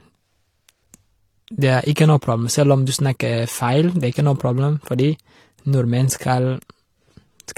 Det er ikke noe problem, selv om du snakker feil, det er ikke noe problem, fordi nordmenn skal